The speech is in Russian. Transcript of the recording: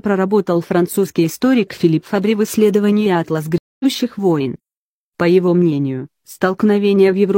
проработал французский историк Филипп Фабри в исследовании «Атлас грядущих войн». По его мнению, столкновение в